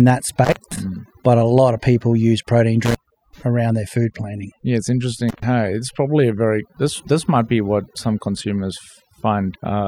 that space. Mm. But a lot of people use protein around their food planning. Yeah, it's interesting. Hey, it's probably a very this this might be what some consumers find